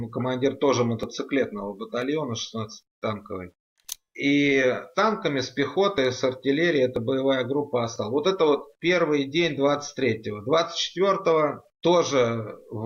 командир тоже мотоциклетного батальона 16-танковый. И танками, с пехотой, с артиллерией эта боевая группа осталась. Вот это вот первый день 23-го. 24-го тоже